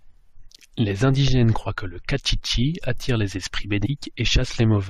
Les indigènes croient que le caxixi attire les esprits bénéfiques et chasse les mauvais.